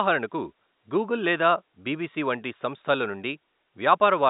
ఉదాహరణకు, గూగుల్ లేదా బిబిసి వంటి సంస్థల నుండి వ్యాపార